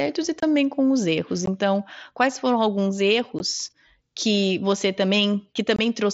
acertos e também com os erros. Então, quais foram alguns erros que você também que também